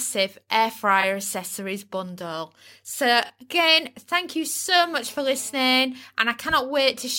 massive air fryer accessories bundle. So, again, thank you so much for listening, and I cannot wait to